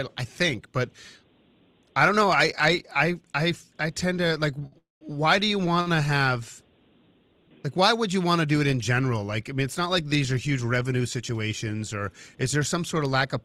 I think, but I don't know. I I I I, I tend to like. Why do you want to have? Like, why would you want to do it in general? Like, I mean, it's not like these are huge revenue situations, or is there some sort of lack of